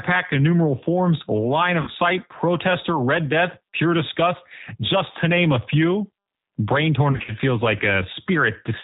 Pact, innumerable forms, line of sight, protester, red death, pure disgust, just to name a few, Brain Tourniquet feels like a spirit